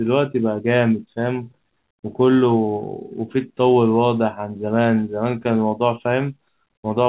دلوقتي بقى جامد فاهم وكله وفيه تطور واضح عن زمان زمان كان الموضوع فاهم موضوع